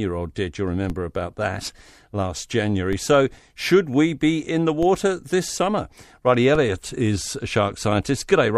year old dead. You'll remember about that last January. So, should we be in the water this summer? Riley Elliott is a shark scientist. G'day,